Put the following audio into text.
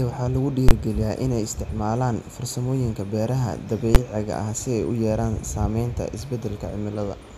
waxaa lagu dhiirigelinayaa inay isticmaalaan farsamooyinka beeraha dabiiciga ah si ay u yareeyaan saamaynta isbeddelka cimilada.